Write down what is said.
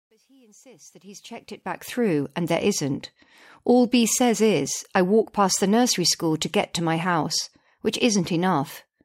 but he insists that he's checked it back through and there isn't. All B says is, I walk past the nursery school to get to my house, which isn't enough.